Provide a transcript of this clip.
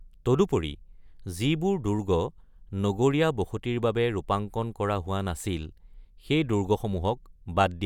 তদুপৰি, যিবোৰ দুৰ্গ নগৰীয়া বসতিৰ বাবে ৰূপাংকন কৰা হোৱা নাছিল, সেই দুৰ্গসমূহক বাদ